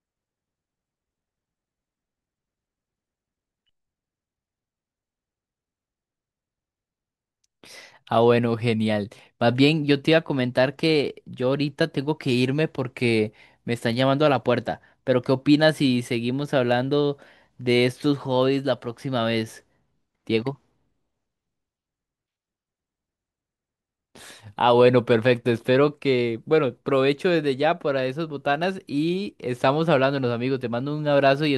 Ah, bueno, genial. Más bien, yo te iba a comentar que yo ahorita tengo que irme porque me están llamando a la puerta. Pero, ¿qué opinas si seguimos hablando de estos hobbies la próxima vez, Diego? Ah, bueno, perfecto. Espero que, bueno, provecho desde ya para esas botanas y estamos hablándonos, amigos. Te mando un abrazo y